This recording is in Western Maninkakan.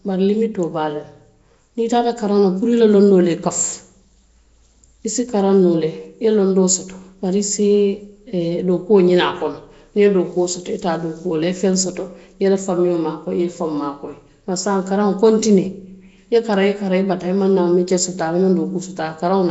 bari limitoo be a la le. Niŋ i taata karaŋo la puru ila loondoolu ye kafu. I se karaŋ noo le, i ye loondoo soto bari i se dookuo ñiniŋ a kono niŋ ye dookuo soto i ye taa dookuo la. I ye feŋ soto, ila famio maakooyi i ye i faŋo maakooyi. Bari saayiŋ karaŋ kontinee i ye karaŋ, i ye karaŋ, i ye bataa, i maŋ naa mecce soto a la, i maŋ naa dookuu soto a la, a karaŋo